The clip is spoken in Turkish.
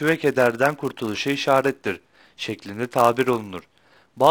ve kederden kurtuluşa işarettir şeklinde tabir olunur.